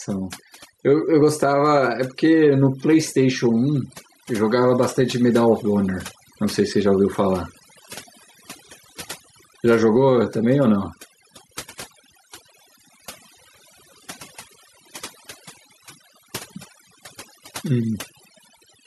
noção. Eu, eu gostava. É porque no PlayStation um eu jogava bastante Medal of Honor. Não sei se você já ouviu falar. Já jogou também ou não?